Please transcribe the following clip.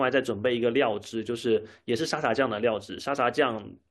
外再准备一个料汁，就是也是沙茶酱的料汁，沙茶酱